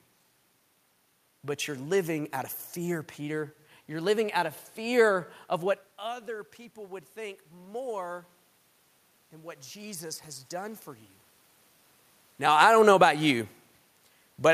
but you're living out of fear, Peter. You're living out of fear of what other people would think more than what Jesus has done for you. Now, I don't know about you, but